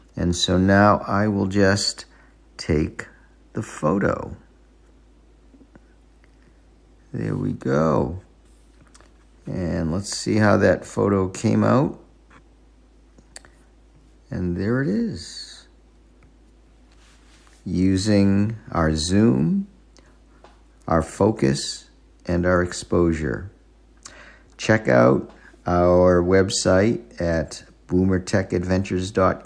And so now I will just take the photo. There we go. And let's see how that photo came out. And there it is. Using our zoom, our focus, and our exposure. Check out our website at boomertechadventures.com